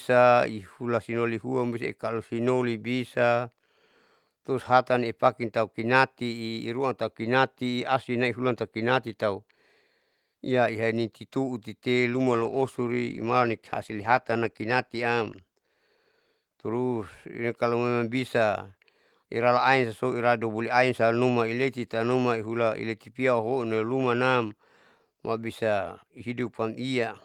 bisa ihula sinolihuan bisa kaloi sinolibisa, terus hatan nipaki taupinati iruan tau pinati asinle ihulan taupinati tai ihaeni titutite lumaniosi uturi nimalan niata sihatanam nihatan taniatiam terus ikalomemang bisa iralaain so iralanidobol ain iletitanuma mailetitanuma iletipia houn lumanam mabisa hidup amia.